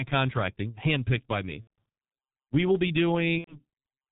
contracting, handpicked by me, we will be doing